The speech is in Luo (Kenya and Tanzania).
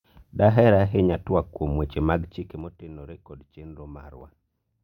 daher ahinya twak kuom weche mag chike motenore kod chenro marwa